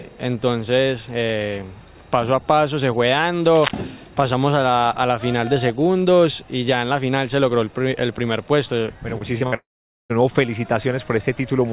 entonces eh, paso a paso se fue pasamos a la, a la, final de segundos y ya en la final se logró el, el, primer puesto. Bueno, muchísimas nuevo felicitaciones por este título